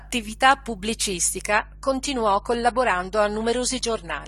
attività pubblicistica continuò collaborando a numerosi giornali.